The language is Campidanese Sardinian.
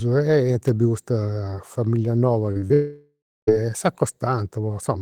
iant biu custa familia noba chi fiat e s'acostant po, insoma,